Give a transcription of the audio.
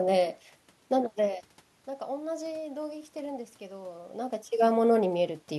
ね。なので、なんか同じ道着着てるんですけど、なんか違うものに見えるってい